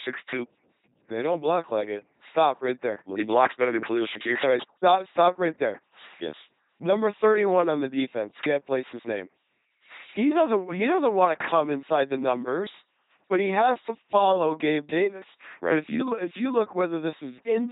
six two. They don't block like it. Stop right there. Well, he blocks better than Khalil Shakir. All right, stop, stop right there. Yes number 31 on the defense can't place his name he doesn't he doesn't want to come inside the numbers but he has to follow Gabe Davis. Right. But if you if you look whether this is